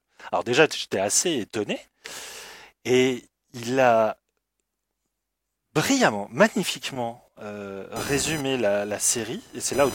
Alors déjà, j'étais assez étonné. Et il a brillamment, magnifiquement euh, résumé la, série. Et c'est là où